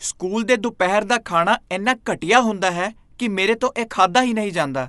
School ਦੇ ਦੁਪਹਿਰ ਦਾ ਖਾਣਾ ਇੰਨਾ ਘਟੀਆ ਹੁੰਦਾ ਹੈ ਕਿ ਮੇਰੇ ਤੋਂ ਇਹ ਖਾਧਾ ਹੀ ਨਹੀਂ ਜਾਂਦਾ।